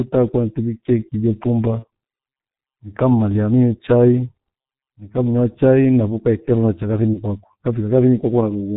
ta kwa nte ntivikie kijo pumba. Nikammalia ninywe chai, nikanywa chai navuka ikero nacha kathini kwakwa. Nkafika kadhinyi kwakwa narughua